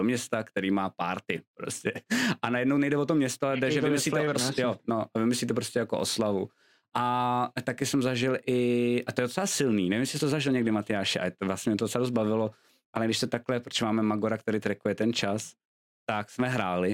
města, který má party prostě. A najednou nejde o to město, ale jde, že vymyslíte, prostě, jo, no, vymyslíte prostě jako oslavu. A taky jsem zažil i, a to je docela silný, nevím, jestli to zažil někdy Matyáše, a to vlastně mě to docela rozbavilo, ale když se takhle, proč máme Magora, který trekuje ten čas, tak jsme hráli